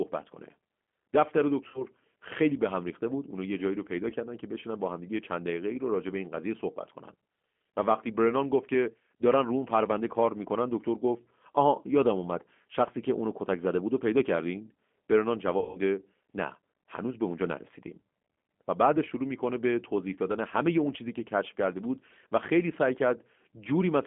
صحبت کنه دفتر دکتر خیلی به هم ریخته بود اونو یه جایی رو پیدا کردن که بشینن با همدیگه چند دقیقه ای رو راجع به این قضیه صحبت کنن و وقتی برنان گفت که دارن رو اون پرونده کار میکنن دکتر گفت آها یادم اومد شخصی که اونو کتک زده بود و پیدا کردین برنان جواب میده نه هنوز به اونجا نرسیدیم و بعد شروع میکنه به توضیح دادن همه اون چیزی که کشف کرده بود و خیلی سعی کرد جوری مسیر